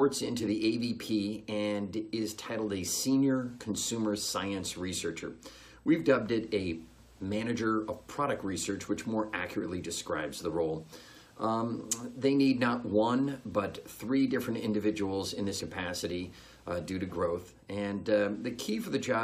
into the AVP and is titled a Senior Consumer Science Researcher. We've dubbed it a Manager of Product Research, which more accurately describes the role. Um, they need not one, but three different individuals in this capacity uh, due to growth. And uh, the key for the job